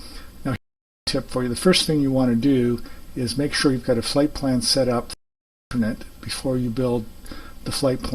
Now tip for you. The first thing you want to do is make sure you've got a flight plan set up alternate before you build the flight